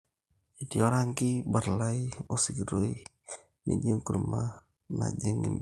etii orangi barlai o sikitoi nijo enkurma najing